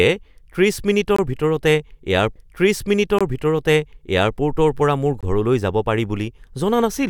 ৩০ মিনিটৰ ভিতৰতে এয়াৰপৰ্টৰ পৰা মোৰ ঘৰলৈ যাব পাৰি বুলি জনা নাছিলোঁ।